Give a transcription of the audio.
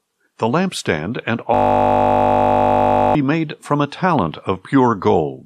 the lampstand and all be made from a talent of pure gold.